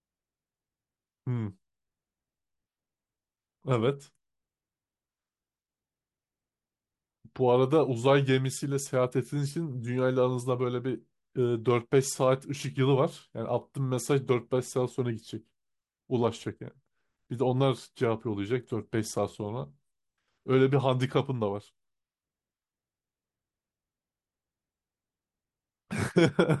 Hmm, evet. Bu arada uzay gemisiyle seyahat ettiğiniz için dünya ile aranızda böyle bir e, 4-5 saat ışık yılı var. Yani attığın mesaj 4-5 saat sonra gidecek. Ulaşacak yani. Bir de onlar cevap yollayacak 4-5 saat sonra. Öyle bir handikapın da var.